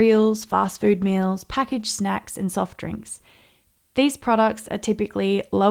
cereals, fast food meals, packaged snacks, and soft drinks. These products are typically low